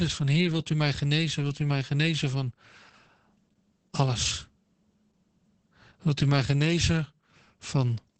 van Heer, wilt u mij genezen? Wilt u mij genezen van alles? Wilt u mij genezen van